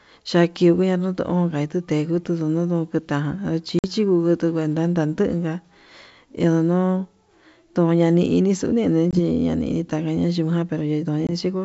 chakinguego angatu kii tudu nono keta'a, chichi tungutu natan ndenka'a eyo'o no tuye chadiini tuyunde'e, yee ña dika taviñajan prohibido ya yingup